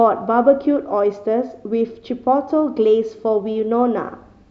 bought Barbecued Oysters with Chipotle Glaze for Winona